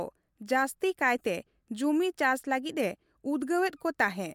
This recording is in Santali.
ᱡᱟᱹᱥᱛᱤ ᱠᱟᱭᱛᱮ ᱡᱩᱢᱤ ᱪᱟᱥ ᱞᱟᱹᱜᱤᱫᱼᱮ ᱩᱫᱜᱟᱹᱣ ᱮᱫ ᱠᱚ ᱛᱟᱸᱦᱮ ᱾